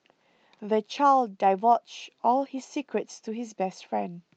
the child divulged all his secrets to his best friend